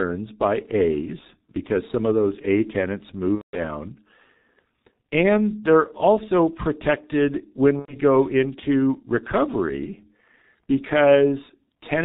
by A's because some of those A tenants move down. And they're also protected when go into recovery because